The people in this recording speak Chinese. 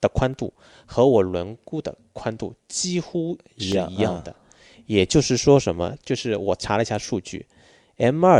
的宽度，和我轮毂的宽度几乎是一样的。也就是说，什么？就是我查了一下数据，M 二